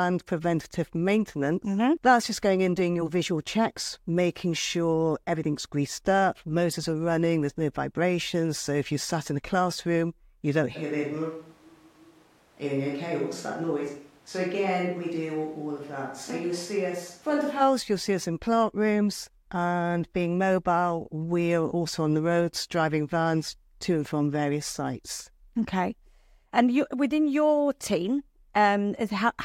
planned preventative maintenance. Mm-hmm. That's just going in, doing your visual checks, making sure everything's greased up, motors are running, there's no vibrations. So if you sat in the classroom, you don't hear the anything. okay, what's that noise? So again, we do all, of that. So you'll see us front of house, you'll see us in plant rooms, and being mobile, we are also on the roads driving vans to and from various sites. Okay. And you, within your team, um, how,